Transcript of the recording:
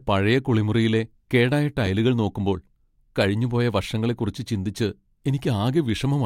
പഴയ കുളിമുറിയിലെ കേടായ ടൈലുകൾ നോക്കുമ്പോൾ, കഴിഞ്ഞുപോയ വർഷങ്ങളെക്കുറിച്ച് ചിന്തിച്ച് എനിക്ക് ആകെ വിഷമമായി.